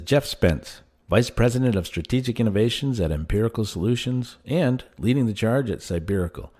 Jeff Spence, Vice President of Strategic Innovations at Ampirical Solutions and leading the charge at Cyberical,